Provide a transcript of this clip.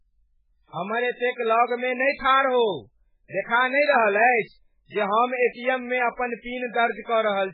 हमर एतेक लगमे नहि ठाढ़ होउ। देखा नहि रहल अछि जे हम एटीएममे अपन पिन दर्ज क रहल